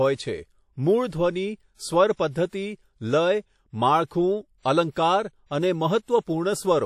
હોય છે મૂળ ધ્વનિ, સ્વર પધ્ધતિ, લય, માળખું, અલંકાર અને મહત્ત્વપૂર્ણ સ્વરો.